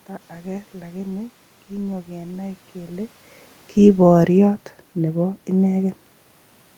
ageei lagini kinyongenai kele kiboryot nebo inengen.